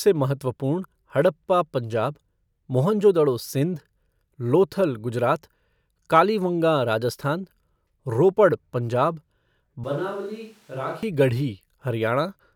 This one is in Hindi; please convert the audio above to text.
महत्वपूर्ण हड़प्पा, पंजाब, मोहनजोदड़ो, सिंध, लोथल, गुजरात, कालीवंगाँ, राजस्थान, रोपड़, पंजाब, बनावली, राखीगढ़ी, हरियाणा